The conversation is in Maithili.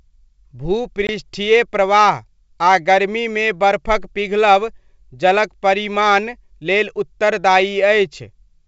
भूपृष्ठीय प्रवाह आ गर्मीमे बर्फक पिघलब जलक परिमाण लेल उत्तरदायी अछि।